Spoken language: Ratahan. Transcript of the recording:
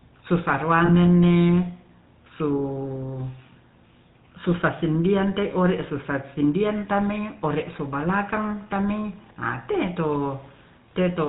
susarwanen ne su sasandian te ore susasindian tame' ore sobalakang tamei a'teito teito